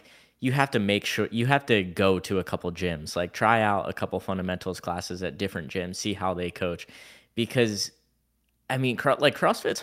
you have to make sure you have to go to a couple gyms like try out a couple fundamentals classes at different gyms see how they coach because I mean like CrossFit's